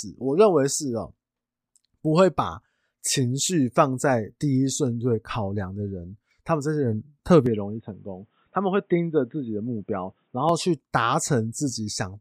释？我认为是哦。不会把情绪放在第一顺位考量的人，他们这些人特别容易成功。他们会盯着自己的目标，然后去达成自己想